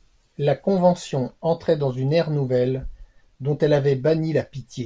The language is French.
La Convention entrait dans une ère nouvelle dont elle avait banni la pitié.